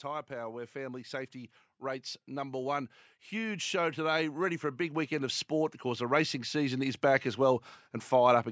Tyre Power, where family safety rates number one. Huge show today, ready for a big weekend of sport. Of course, the racing season is back as well and fired up and